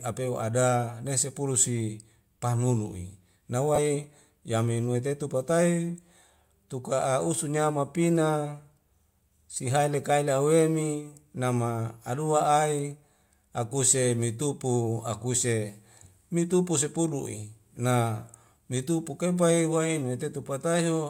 apeu ada nesepulu si pahnunu'i nawai yamim nuwei tetu patai tuka a'usunya ma pina sihae lekae la awemi nama adua ai akuse mitupu akuse mitupu sepudu'i na mitupuk e pai wai natetu patahyo